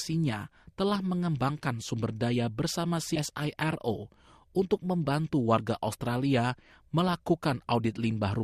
telah mengembangkan sumber daya bersama CSIRO untuk membantu warga Australia melakukan audit limbah